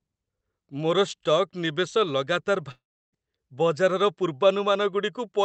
ମୋର ଷ୍ଟକ୍ ନିବେଶ ଲଗାତାର ବଜାରର ପୂର୍ବାନୁମାନଗୁଡ଼ିକୁ